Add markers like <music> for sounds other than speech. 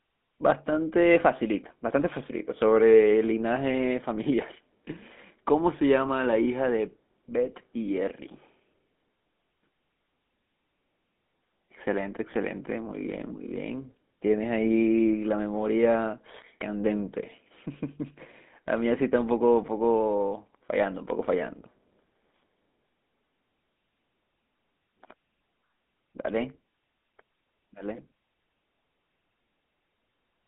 bastante facilita, bastante facilita sobre el linaje familiar. <laughs> ¿Cómo se llama la hija de Beth y Jerry? Excelente, excelente, muy bien, muy bien. Tienes ahí la memoria candente. <laughs> La mía sí está un poco, un poco fallando, un poco fallando. Dale. Dale.